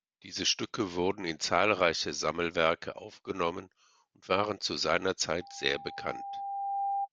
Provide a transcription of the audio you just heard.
Diese Stücke wurden in zahlreiche Sammelwerke aufgenommen und waren zu seiner Zeit sehr bekannt.